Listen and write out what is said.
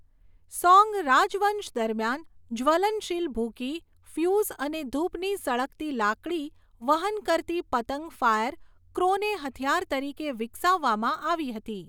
Song રાજવંશ દરમિયાન, જ્વલનશીલ ભૂકી, ફ્યુઝ અને ધૂપની સળગતી લાકડી વહન કરતી પતંગ ફાયર ક્રોને હથિયાર તરીકે વિકસાવવામાં આવી હતી.